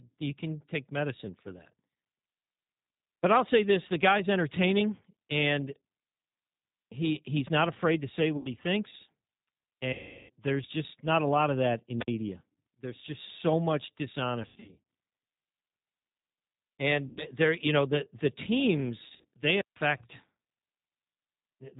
you can take medicine for that. But I'll say this: the guy's entertaining, and he he's not afraid to say what he thinks. there's just not a lot of that in media. There's just so much dishonesty and they're, you know the the teams they affect